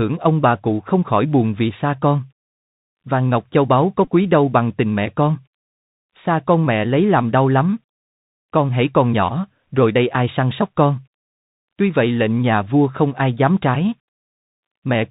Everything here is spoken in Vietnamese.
thưởng ông bà cụ không khỏi buồn vì xa con. Vàng ngọc châu báu có quý đâu bằng tình mẹ con. Xa con mẹ lấy làm đau lắm. Con hãy còn nhỏ, rồi đây ai săn sóc con. Tuy vậy lệnh nhà vua không ai dám trái Mẹ